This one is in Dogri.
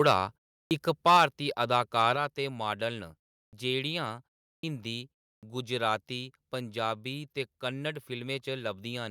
इक्क भारती अदाकारा ते माडल न जेह्‌‌ड़ियां हिंदी, गुजराती, पंजाबी ते कन्नड़ फिल्में च लभदियां